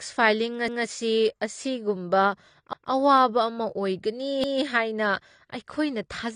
filing ꯑꯁꯤ ꯑꯁꯤꯒꯨꯝꯕ ꯑꯋꯥꯕ ꯑꯃ ꯑꯣꯏꯒꯅꯤ ꯍꯥꯏꯅ ꯑꯩꯈꯣꯏꯅ